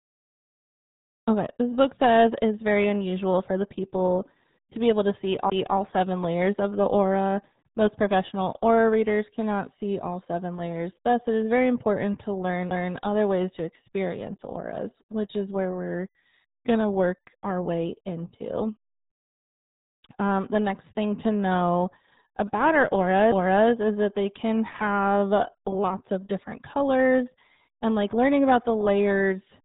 Okay, this book says it's very unusual for the people to be able to see all seven layers of the aura. Most professional aura readers cannot see all seven layers. Thus, it is very important to learn other ways to experience auras, which is where we're going to work our way into. Um, the next thing to know about our auras is that they can have lots of different colors and like learning about the layers